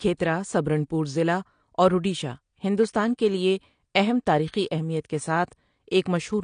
Kshetra Subarnapur ضلع اور اڈیشہ، ہندوستان کے لیے اہم تاریخی اہمیت کے ساتھ ایک مشہور